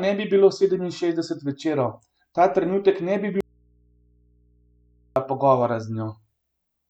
ne bi bilo sedeminšestdesetih večerov, ta trenutek ne bi bil pogovora z njo.